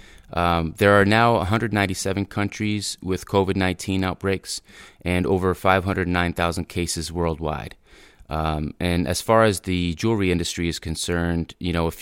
um, there are now 197 countries with COVID 19 outbreaks and over 509,000 cases worldwide. Um, and as far as the jewelry industry is concerned, you know, a few